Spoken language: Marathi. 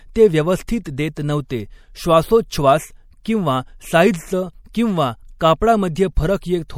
ते व्यवस्थित देत नव्हते श्वासोच्छ्वास किंवा साईझचं किंवा कापडामध्ये फरक येत